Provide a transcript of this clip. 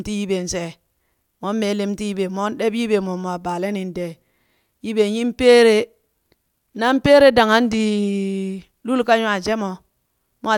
ti yiɓen she, mon mee lem ti yibe mon ɗeb yiɓemo mwaa baaleniin dee yiɓen yin peere, nan peere danghan dii lul ka nywaajemo mwaa